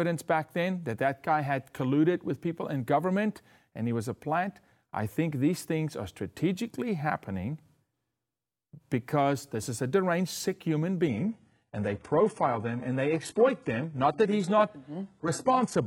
evidence back then that that guy had colluded with people in government and he was a plant. I think these things are strategically happening because this is a deranged, sick human being, and they profile them and they exploit them. Not that he's not mm-hmm. responsible,